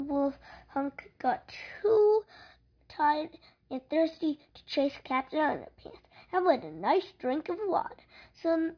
hunk got too tired and thirsty to chase Captain Underpants. How about a nice drink of water? So the